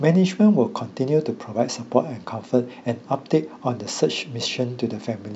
management will continue to provide support and comfort and updates on the search mission to the families